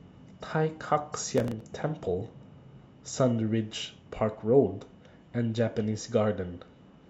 Tai Kak Seah Temple Sundridge Park Road and Japanese Garden